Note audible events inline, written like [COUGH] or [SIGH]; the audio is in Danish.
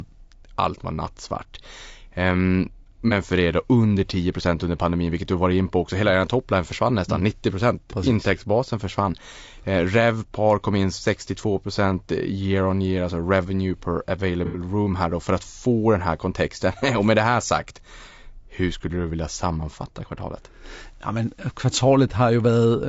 allt var nattsvart. Um, men för er då under 10% under pandemin, vilket du var in på också. Hela er topline försvann nästan, 90%. Mm. Precis. Intäktsbasen försvann. Eh, RevPar kom in 62% year on year, alltså revenue per available room här då för att få den här kontexten. [LAUGHS] och med det här sagt, hur skulle du vilja sammanfatta kvartalet? men øh, kvartalet har jo været,